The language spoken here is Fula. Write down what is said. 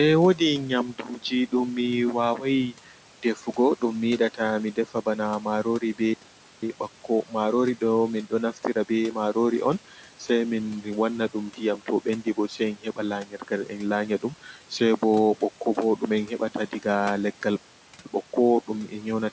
Eh wodi nyamduji dum miwawai defugo dum miyidata midefa ɓana marori ɓe ɓokki marori do mindo naftire ɓe ndiyam on to ɓendiɓo se en heɓa laanyirgal en lanyandu seɓo ɓokko ɓo dum en heɓata daga leggal ɓokko dum enyonata